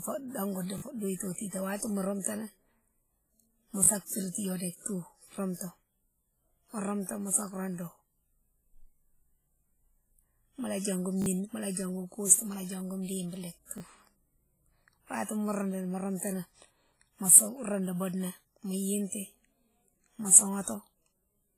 dongou douitiyo titane, watima mo roumtini, mosa firti yo dek tou, romtou mosa roudou. Mola diongou yine, mola diongou goustou, mola diongou dibil tou, watima mo roudoughi mo roumtini, mosa roudou boudna, mo yiti, mo soughati,